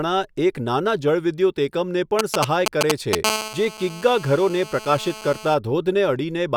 નાણાં એક નાના જળવિદ્યુત એકમને પણ સહાય કરે છે, જે કિગ્ગા ઘરોને પ્રકાશિત કરતા ધોધને અડીને